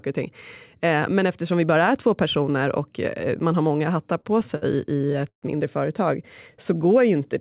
och ting. Eh, men eftersom vi bara är två personer och eh, man har många hattar på sig i ett mindre företag så går ju inte